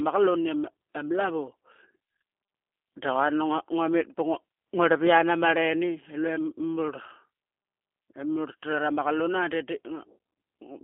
ama qalun ama lavu diqun naru nga ngua mit bungua rlap iana ama rleni lue murl, emurl trat ama qalun di nga